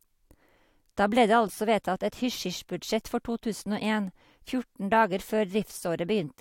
Da ble det altså vedtatt et hysj-hysj-budsjett for 2001, 14 dager før driftsåret begynte.